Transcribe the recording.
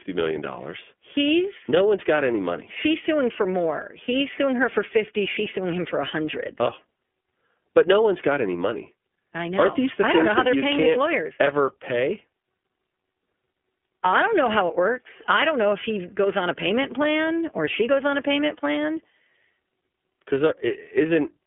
million dollars. He's no one's got any money. She's suing for more. He's suing her for fifty. She's suing him for a hundred. Oh, but no one's got any money. I know. Aren't these the I things that you can't lawyers. ever pay? I don't know how it works. I don't know if he goes on a payment plan or she goes on a payment plan. Because uh, isn't